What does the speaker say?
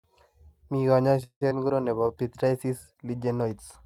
Mi kanyoiset ngiro ne bo Pityriasis lichenoids?